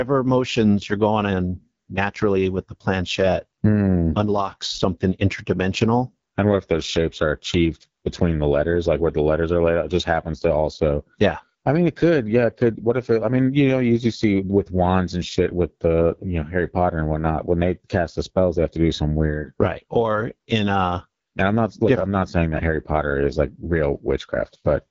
motions you're going in naturally with the planchette mm. unlocks something interdimensional. And what if those shapes are achieved between the letters, like where the letters are laid out, it just happens to also yeah I mean, it could, yeah, it could. What if it? I mean, you know, you see with wands and shit, with the you know Harry Potter and whatnot. When they cast the spells, they have to do some weird, right? Or in uh, and I'm not look, diff- I'm not saying that Harry Potter is like real witchcraft, but